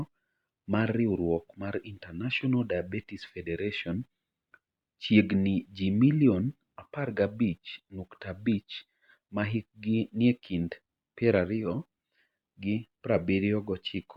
mar riwruok mar International Diabetes Federation, chiegni ji milion 15.5 ma hikgi nie kind 20 gi 79